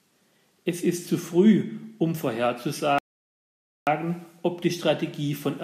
Es ist zu früh, um vorherzusagen, ob die Strategie von